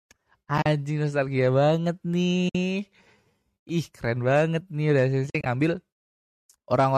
anjing nostalgia banget nih. Ih, keren banget nih udah sih ngambil orang-orang